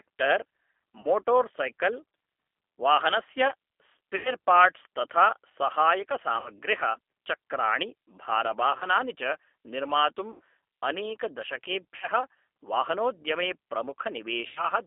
tractor, motorcycle, वाहनस्य spare parts तथा सहायकसामग्र्यः, चक्राणि, भारवाहनानि च निर्मातुम् अनेकदशकेभ्यः वाहनोद्यमे प्रमुखनिवेशाः